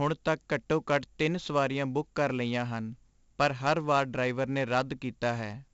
ਹੁਣ ਤੱਕ ਘੱਟੋ ਘੱਟ ਤਿੰਨ ਸਵਾਰੀਆਂ ਬੁੱਕ ਕਰ ਲਈਆਂ ਹਨ, ਪਰ ਹਰ ਵਾਰ ਡਰਾਈਵਰ ਨੇ ਰੱਦ ਕੀਤਾ ਹੈ